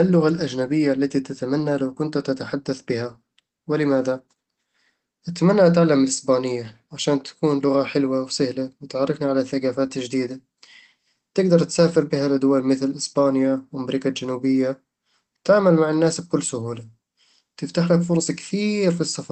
اللغة الأجنبية التي تتمنى لو كنت تتحدث بها؟ ولماذا؟ أتمنى أتعلم الإسبانية عشان تكون لغة حلوة وسهلة وتعرفني على ثقافات جديدة تقدر تسافر بها لدول مثل إسبانيا وأمريكا الجنوبية وتتعامل مع الناس بكل سهولة تفتح لك فرص كثير في السفر